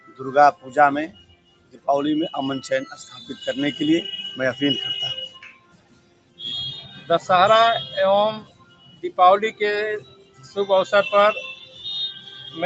दुर्गा पूजा में दीपावली में अमन चैन स्थापित करने के लिए मैं अपील करता हूँ दशहरा एवं दीपावली के शुभ अवसर पर मेरे